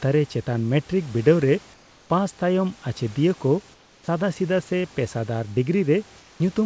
ᱟᱣᱛᱟᱨᱮ, ᱪᱮᱛᱟᱱ ᱢᱮᱴᱨᱤᱠ ᱵᱤᱰᱟᱹᱣ ᱨᱮ ᱯᱟᱥ ᱛᱟᱭᱚᱢ ᱟᱪᱮᱫᱤᱭᱟᱹ ᱠᱚ ᱥᱟᱫᱟᱥᱤᱫᱟᱹ ᱥᱮ ᱯᱮᱥᱟᱫᱟᱨ ᱰᱤᱜᱽᱨᱤ ᱨᱮ ᱧᱩᱛᱩᱢ